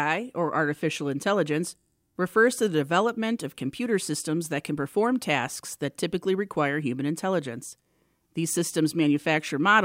AI, or artificial intelligence, refers to the development of computer systems that can perform tasks that typically require human intelligence. These systems manufacture